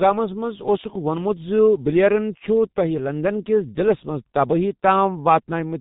پٲغامَس منٛز اوسُکھ ووٚنمُت زِ 'بلیئرَن چھُ تۄہہِ لندن کِس دِلَس منٛز تبٲہی تام واتنٲومٕتہِ